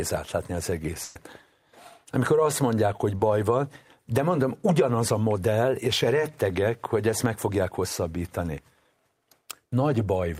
átlátni az egészet. Amikor azt mondják, hogy baj van, de mondom, ugyanaz a modell, és rettegek, hogy ezt meg fogják hosszabbítani. Nagy baj